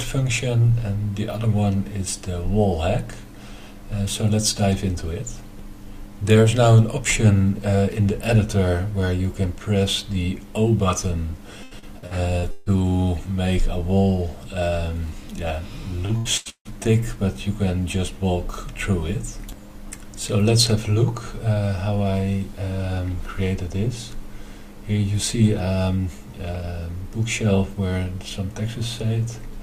function and the other one is the wall hack. Uh, so let's dive into it. There's now an option uh, in the editor where you can press the O button uh, to make a wall um, yeah, looks thick but you can just walk through it. So let's have a look uh, how I um, created this. Here you see um, a um, bookshelf where some text is saved.